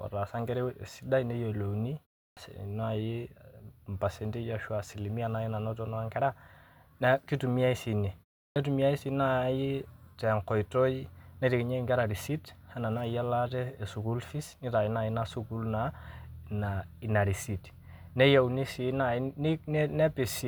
otaasa inkerai sidai neyiolouni mpasentei ashu asilimia naii nanoto naa inkera, naaku keitumiya oshi ina. Keitumiya sii nai te nkoitoi naitakinyeki inkera receipt anaa iye elaatae school fees neitakini naa ina sukul naa ina receipt, neyeuni naa sii naii nepik